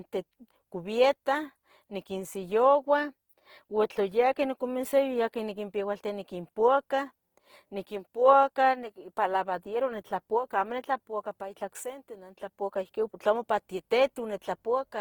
cubieta, nicquinsiyouah ua tla yaca yoniquimonsiyou ya niquenpeualtia niquin pouaca, niquinpuaca nic ipan lavadiero nitlapouaca amo nitlapouaca ipa itlah ocsente neh intlapouaca ihquin tlamo ipa tietu nitlapouaca